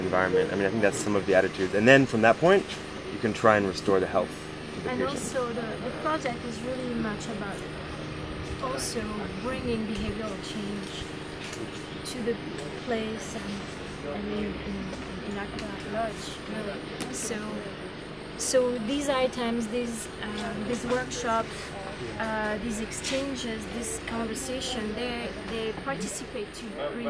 environment? I mean, I think that's some of the attitudes. And then from that point, you can try and restore the health the and patient. also the, the project is really much about also bringing behavioral change to the place and, and in, in not that large, really. So, so these items, these um, these workshops, uh, these exchanges, this conversation, they they participate to